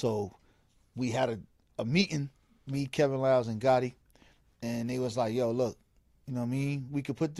So we had a, a meeting, me, Kevin Liles, and Gotti, and they was like, yo, look, you know what I mean? We could put